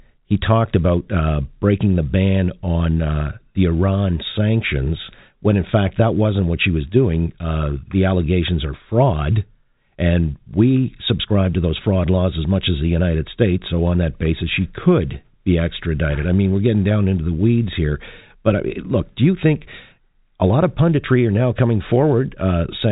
he talked about uh, breaking the ban on uh, the Iran sanctions when, in fact, that wasn't what she was doing. Uh, the allegations are fraud, and we subscribe to those fraud laws as much as the United States. So, on that basis, she could be extradited. I mean, we're getting down into the weeds here. But uh, look, do you think a lot of punditry are now coming forward uh,